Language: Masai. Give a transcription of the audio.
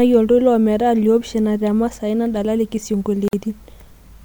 oltoilo ometaa oliopishana temasaai nadalareki isingolioitin